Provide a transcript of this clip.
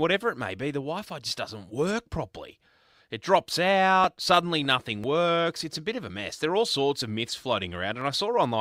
whatever it may be. The Wi Fi just doesn't work properly. It drops out, suddenly nothing works. It's a bit of a mess. There are all sorts of myths floating around, and I saw online